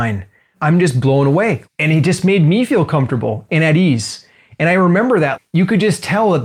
I'm just blown away. And he just made me feel comfortable and at ease. And I remember that. You could just tell that